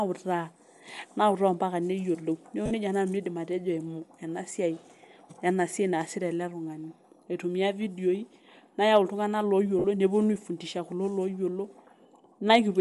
nautaa , nautaa mpaka neyiolou, niaku nejia nanu nanu aidim atejo eimu ena siai ,ena siai naasita ele tungani, aitumia vidioi , nayau iltunganak loyiolo , neponu aifundisha kulo loyiolo, nekipuo